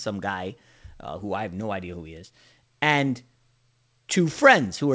some guy uh, who I have no idea who he is, and two friends who are